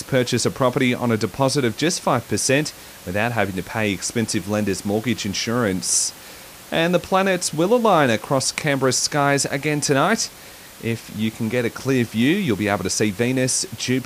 purchase a property on a deposit of just 5% without having to pay expensive lenders' mortgage insurance. And the planets will align across Canberra's skies again tonight. If you can get a clear view, you'll be able to see Venus, Jupiter,